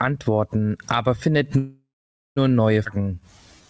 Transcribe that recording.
Antworten, aber findet nur neue Fragen.